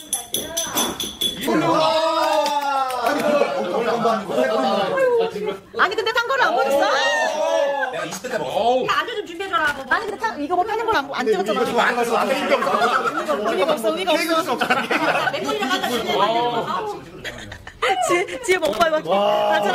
아니 근데 탄 거를 안 보셨어? 어. 내가 2 안주 좀 준비해줘라. 뭐. 아니 근데 탄 이거 뭐 타는 걸안 찍었잖아. 이거 안 가서 안 가서 의미가 없어 의미가 없어. 수 없잖아. 맥주랑 갖다 주는 거. 지금 오빠 이거 다